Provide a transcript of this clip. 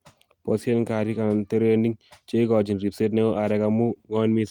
boisien kariik/terenik cheigochin ripset neoo areek amu ng'oen missing.